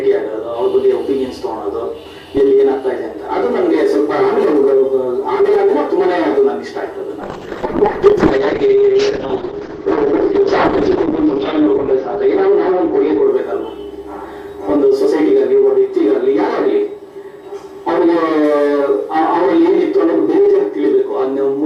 ಮಾಡೋದು ಎಲ್ಲಿ ಏನಾಗ್ತಾ ಇದೆ ಅಂತ ಅದು ನನಗೆ ಸ್ವಲ್ಪ ಆಮೇಲೆ ಆಮೇಲೆ ಅಂದ್ರೆ ತುಂಬಾನೇ ಅದು ನನ್ಗೆ ಇಷ್ಟ ಆಯ್ತು ಅದನ್ನ ಅವ್ನು ಮಾಡಿ ತೋರಿಸೋಣ ಯಾಕೆ ನಾವು ಒಂದು ಕೆಲಸ ಕೆಲಸಕ್ಕೆ ಹೋಗ್ಕೊಂಡು ಸಂಸಾರ ನೋಡ್ಕೊಂಡ್ರೆ ಸಾಧ್ಯ ಏನಾದ್ರು ನಾವು ಒಂದು ಕೊಡುಗೆ ಕೊಡ್ಬೇಕಲ್ವ ಒಂದು ಸೊಸೈಟಿಗಾಗಲಿ ಒಬ್ಬ ವ್ಯಕ್ತಿಗಾಗಲಿ ಯಾರಾಗ್ಲಿ ಅವ್ರಿಗೆ ಅವ್ರಲ್ಲಿ ಏನಿತ್ತು ಅನ್ನೋದು ಬೇರೆ ಜನಕ್ಕೆ ತಿಳಿಬೇಕು ಅದನ್ನ